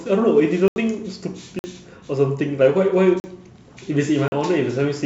I don't know if it's something stupid or something like why why if it's in my honour if it's something